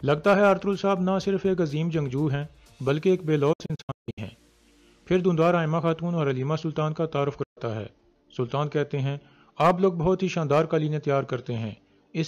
लगता है अर्थरुल साहब ना सिर्फ एक अजीम जंगजू हैं बल्कि एक बेलौस इंसान भी हैं फिर दुंदार आयमा खातून और अलीमा सुल्तान का तारफ़ कराता है सुल्तान कहते हैं आप लोग बहुत ही शानदार कालीने तैयार करते हैं इसी